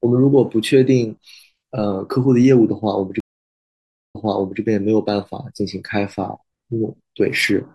我们如果不确定呃客户的业务的话，我们这边也没有办法进行开发。嗯，对，是